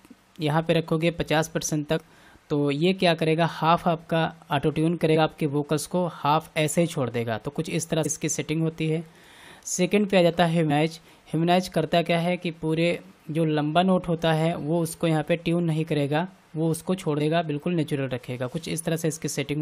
यहाँ पे रखोगे पचास परसेंट तक तो ये क्या करेगा हाफ़ आपका ऑटो ट्यून करेगा आपके वोकल्स को हाफ़ ऐसे ही छोड़ देगा तो कुछ इस तरह इसकी सेटिंग होती है सेकेंड पे आ जाता है हेमनाइज ह्यूमनाइज करता क्या है कि पूरे जो लंबा नोट होता है वो उसको यहाँ पे ट्यून नहीं करेगा वो उसको छोड़ देगा बिल्कुल नेचुरल रखेगा कुछ इस तरह से इसकी सेटिंग